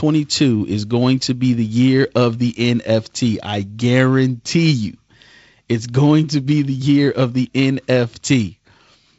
2022 is going to be the year of the NFT. I guarantee you. It's going to be the year of the NFT.